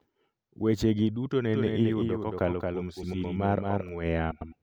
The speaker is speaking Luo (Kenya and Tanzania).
Weche gi duto nene iyudo kokalo kuom simo mar ong'we yamo